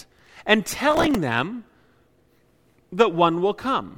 and telling them that one will come.